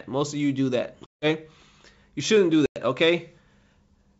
Most of you do that, okay? You shouldn't do that, okay?